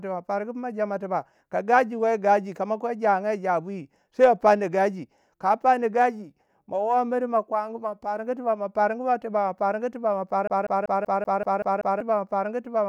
fina jama tiba ka gaji wai gaji mawo miri ma fargu fina tiba ma fargu fina tiba